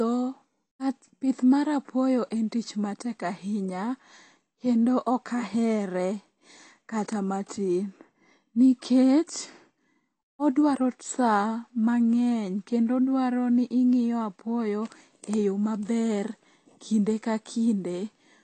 Pith mar apuoyo en tich matek ahinya kendo ok ahere kata matin nikech odwaro sa mang'eny kendo odwaro ni ing'iyo apuoyo e yo maber kinde ka kinde